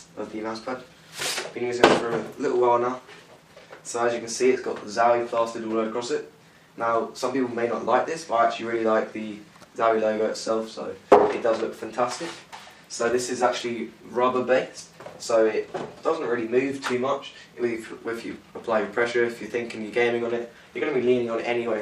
of the mousepad. Been using it for a little while now. So as you can see, it's got Zowie plastered all across it. Now, some people may not like this, but I actually really like the Derry logo itself, so it does look fantastic. So this is actually rubber based, so it doesn't really move too much. If, if you apply pressure, if you're thinking you're gaming on it, you're going to be leaning on it anyway,